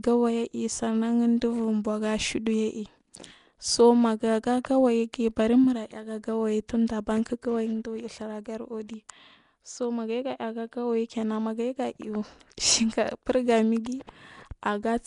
gawayi aiysanna n dubur buu aga shuru yai so maga’ga gawayi dayake bari murayi ɗu gawayi tunɗa bankr gawayr du bur ɗhur agari uɗi magayu aiyw ke magu yu ga iaw shik furgami giyi aga